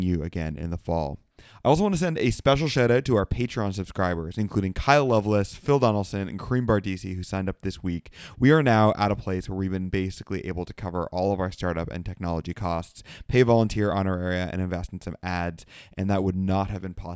you again in the fall. I also want to send a special shout out to our Patreon subscribers, including Kyle Lovelace, Phil Donaldson, and Kareem Bardisi, who signed up this week. We are now at a place where we've been basically able to cover all of our startup and technology costs, pay volunteer honoraria, and invest in some ads. And that would not have been